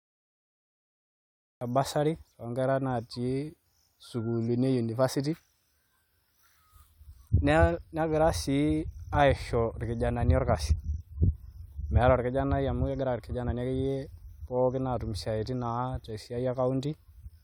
bursary too nkera naatii sukuulini e university negira sii aisho orkijanani orkasi. Meatae orkijanai amu kegira orkijanani ake yie pooki aatum siaitin te siai enkaunti